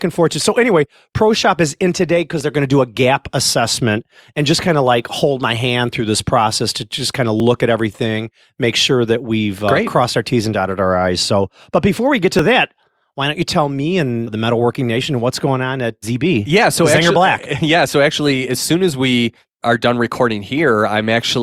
forward to. So anyway, ProShop is in today because they're going to do a gap assessment and just kind of like hold my hand through this process to just kind of look at everything, make sure that we've uh, crossed our T's and dotted our I's. So, but before we get to that, why don't you tell me and the metalworking nation what's going on at ZB? Yeah, so Zinger actually, Black. Yeah, so actually, as soon as we are done recording here, I'm actually